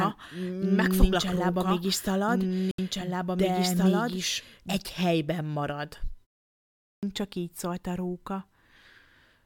megfoglak róka, nincsen lába, mégis szalad, de mégis egy helyben marad. Megint csak így szólt a róka.